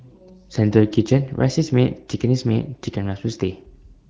central kitchen rice is made chicken is made Chicken Rice will stay